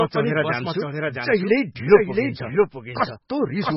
पनि बसमा चढेर जान्छु, जहिल्यै ढिलो पुगिन्छ, कस्तो रिस